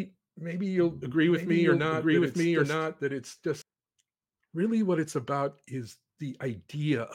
maybe you'll agree with me or not that it's just really what it's about is the idea of